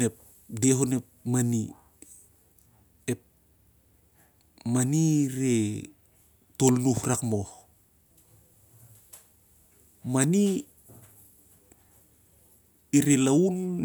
onep deh onep mani. Ep mani ire tol nuh rakmoh? Mani i re laun rakmoh?